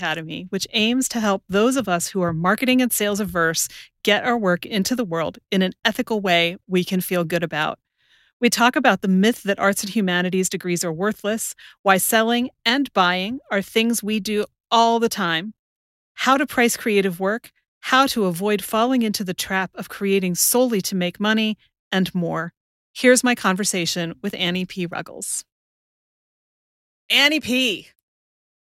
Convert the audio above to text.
Academy, which aims to help those of us who are marketing and sales averse get our work into the world in an ethical way we can feel good about. We talk about the myth that arts and humanities degrees are worthless, why selling and buying are things we do all the time, how to price creative work, how to avoid falling into the trap of creating solely to make money, and more. Here's my conversation with Annie P. Ruggles. Annie P.